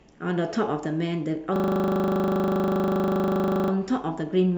on the top of the man the on top of the green